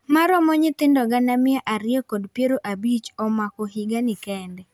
Moromo nyithindo gana mia ariyo kod piero abich omako higa ni kende.